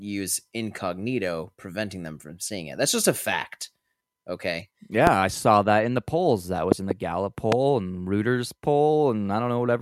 use incognito, preventing them from seeing it. That's just a fact. Okay. Yeah, I saw that in the polls. That was in the Gallup poll and Reuters poll, and I don't know whatever